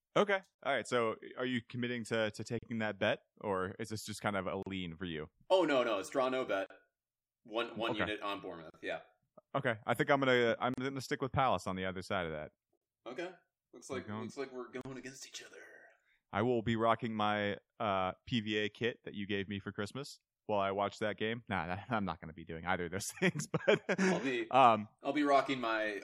Okay. All right. So are you committing to, to taking that bet or is this just kind of a lean for you? Oh, no, no. It's draw no bet. One, one okay. unit on Bournemouth. Yeah. Okay. I think I'm going to, I'm going to stick with Palace on the other side of that. Okay. Looks like, looks like we're going against each other. I will be rocking my uh, PVA kit that you gave me for Christmas while I watch that game. Nah, I'm not going to be doing either of those things. But I'll be um, I'll be rocking my